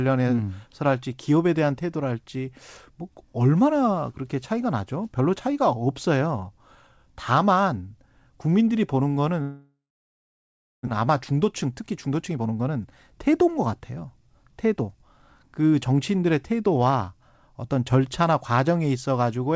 관련해서랄지 음. 기업에 대한 태도랄지 뭐 얼마나 그렇게 차이가 나죠? 별로 차이가 없어요. 다만 국민들이 보는 거는 아마 중도층 특히 중도층이 보는 거는 태도인 것 같아요. 태도 그 정치인들의 태도와 어떤 절차나 과정에 있어 가지고의